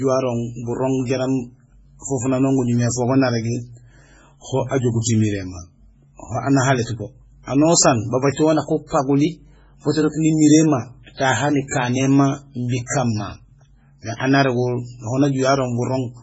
arooŋ burooŋ jaraam fofunuk nang guñumé éfogool narégiil ho ajogut émiréma. Ho aan hahu alét bo; anusaan babaaj to wan nak upaguli boot érok nimiréma taha nikanéém ma imbi kan ma. Nang arogul ho najuhé arooŋ burooŋ